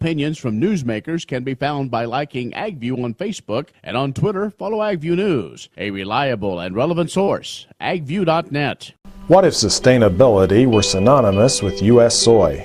opinions from newsmakers can be found by liking AgView on Facebook and on Twitter, follow AgView News, a reliable and relevant source. AgView.net. What if sustainability were synonymous with U.S. soy?